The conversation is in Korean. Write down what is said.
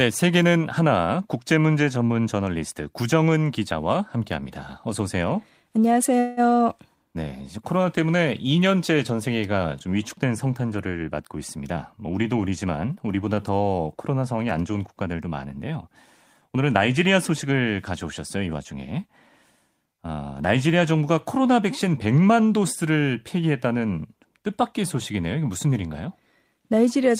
네, 세계는 하나 국제 문제 전문 저널리스트 구정은 기자와 함께합니다. 어서 오세요. 안녕하세요. 네, 코로나 때문에 2년째 전 세계가 좀 위축된 성탄절을 맞고 있습니다. 뭐 우리도 우리지만 우리보다 더 코로나 상황이 안 좋은 국가들도 많은데요. 오늘은 나이지리아 소식을 가져오셨어요. 이 와중에 아, 나이지리아 정부가 코로나 백신 100만 도스를 폐기했다는 뜻밖의 소식이네요. 이게 무슨 일인가요? 나이지리아